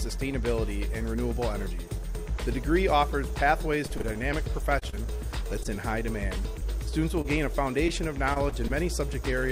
sustainability, and renewable energy. The degree offers pathways to a dynamic profession that's in high demand. Students will gain a foundation of knowledge in many subject areas,